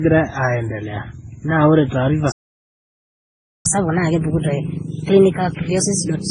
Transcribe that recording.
kegira aendelea ,naa ore taarifa sapuk naa kepuku te